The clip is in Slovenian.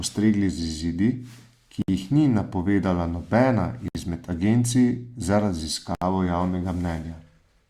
postregli z izidi, ki jih ni napovedala nobena izmed agencij za raziskavo javnega mnenja.